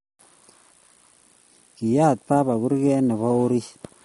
Kiyaat baba kurget nebo orit